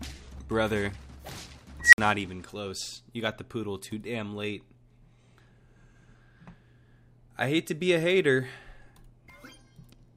Brother, not even close. You got the poodle too damn late. I hate to be a hater.